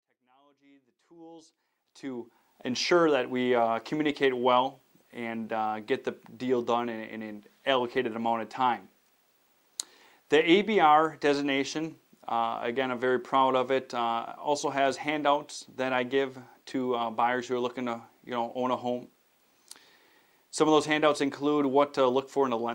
technology, the tools to ensure that we uh, communicate well and uh, get the deal done in, in, an allocated amount of time. The ABR designation, uh, again, I'm very proud of it, uh, also has handouts that I give to uh, buyers who are looking to you know, own a home. Some of those handouts include what to look for in a